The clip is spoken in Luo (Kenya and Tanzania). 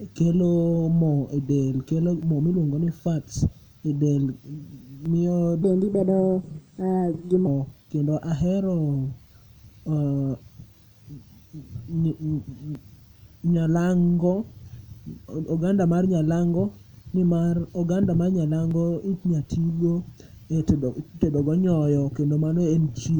kelo mo e del, kelo mo mi iluongo ni fats e dend, miyo dendi bedo gi mo kendo ahero nyalango oganda mar nyalango nimar oganda mar nyalango inya tigo, itedo go nyoyo kendo mano en